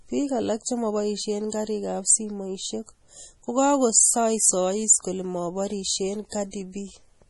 biik alak cheboishien karikab simushiek kokoisoesoishie kole maborishie Cardi B